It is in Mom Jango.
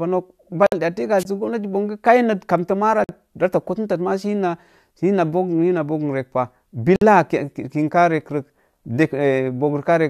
pa, balldə a teeka azsə bonge kaini a kamtə maa rat ta kottun tat pa, sə ii ina boogə rak pa, billaaa kek kin ka rekrə a bogreka